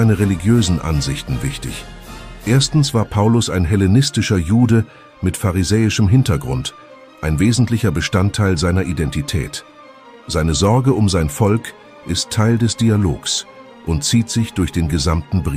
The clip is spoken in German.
seine religiösen Ansichten wichtig. Erstens war Paulus ein hellenistischer Jude mit pharisäischem Hintergrund, ein wesentlicher Bestandteil seiner Identität. Seine Sorge um sein Volk ist Teil des Dialogs und zieht sich durch den gesamten